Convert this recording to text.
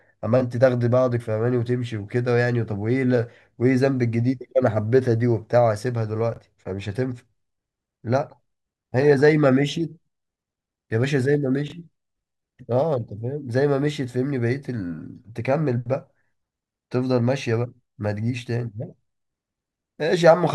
اما انت تاخدي بعضك في اماني وتمشي وكده يعني طب وايه لا وايه ذنب الجديد اللي انا حبيتها دي وبتاع وهسيبها دلوقتي فمش هتنفع لا هي زي ما مشيت يا باشا زي ما مشيت اه انت فاهم زي ما مشيت فهمني بقيت ال... تكمل بقى تفضل ماشية بقى ما تجيش تاني لا. ماشي يا عم